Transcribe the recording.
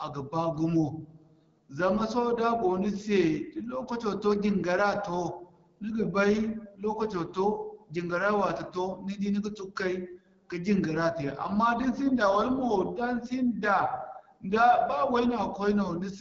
a ga baa gumo zama sohõ da go ni se, da lokaco to jingara to ni ga bay, lokaco to, jiŋgara wate to ni di ni ga tun kay ka jingara te. Amma da ni sinda wala mo da ni sinda, da ba wayna koy no ni si